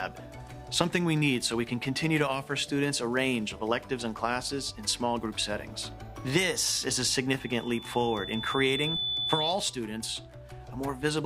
lab, something we need so we can continue to offer students a range of electives and classes in small group settings. This is a significant leap forward in creating, for all students, a more visible